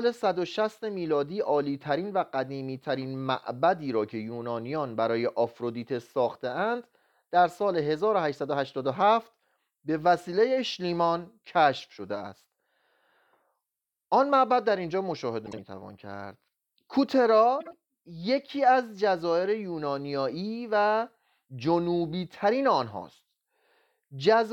160 میلادی عالیترین و قدیمیترین معبدی را که یونانیان برای آفرودیته ساخته اند در سال 1887 به وسیله شلیمان کشف شده است آن معبد در اینجا مشاهده میتوان کرد کوترا یکی از جزایر یونانیایی و جنوبی ترین آنهاست جزایر